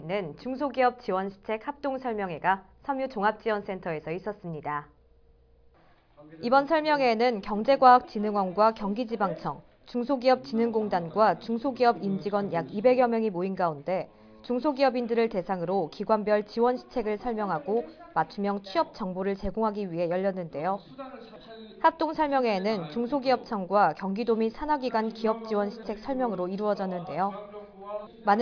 있는 중소기업 지원 시책 합동 설명회가 섬유종합지원센터에서 있었습니다. 이번 설명회에는 경제과학진흥원과 경기지방청, 중소기업진흥공단과 중소기업 임직원 약 200여 명이 모인 가운데 중소기업인들을 대상으로 기관별 지원 시책을 설명하고 맞춤형 취업 정보를 제공하기 위해 열렸는데요. 합동 설명회에는 중소기업청과 경기도 및 산하기관 기업 지원 시책 설명으로 이루어졌는데요. 많은